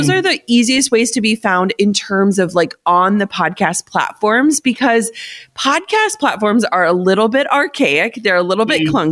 mm are the easiest ways to be found in terms of like on the podcast platforms because podcast platforms are a little bit archaic they're a little bit mm